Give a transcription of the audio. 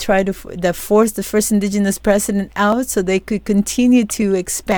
tried to, that forced the first indigenous president out so they could continue to expand